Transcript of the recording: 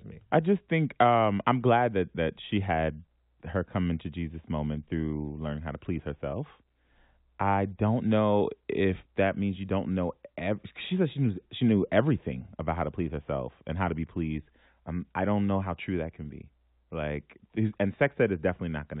me. I just think um, I'm glad that that she had her coming to Jesus moment through learning how to please herself. I don't know if that means you don't know. Ev- she said she knew she knew everything about how to please herself and how to be pleased. Um, I don't know how true that can be. Like, and sex ed is definitely not going